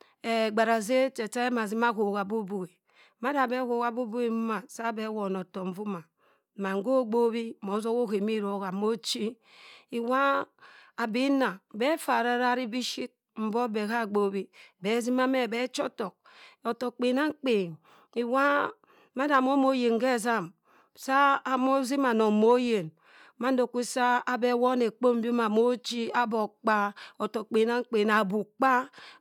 egbara zerr che chi iwa beh na zimma akhok abughubughe. mada abẹh khok abughibughi mboma, saa beh won otok nvoma, mann kho gbobhi motoha okhi mi irongha mochi. iwa aba inna beh ffua ararari bishit mbok behagbobhi beh sima meh beh cho otok otok kpenamkpen, iwa, mada momoh oyin khe zamm, saa moh ozima anong moyin, mando kwebeh awon ekpo mbyoma mochi. abokpa, otok kpenamkpen, abubkpa.